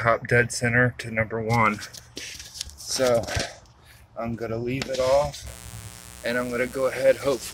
top dead center to number one. So I'm going to leave it off and I'm going to go ahead. Hopefully